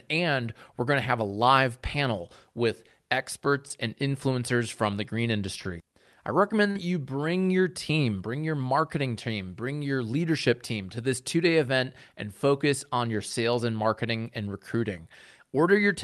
And we're going to have a live panel with experts and influencers from the green industry. I recommend that you bring your team, bring your marketing team, bring your leadership team to this two day event and focus on your sales and marketing and recruiting. Order your